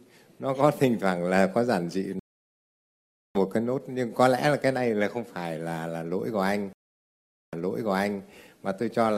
Nó có thỉnh thoảng là có giản dị nó một cái nốt nhưng có lẽ là cái này là không phải là là lỗi của anh mà tôi cho là